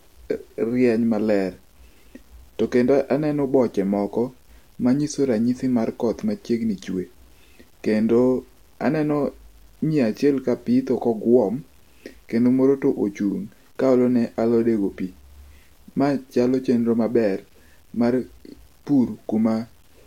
rieny maler. To kendo aneno boche moko manyiso ranyisi mar koth machiegni chwe, kendo aneno miyachiel ka pitho kogwom. Kendo moro tochung' kaolo ne alodgo pi. Ma chalo chenro maber mar pur kuma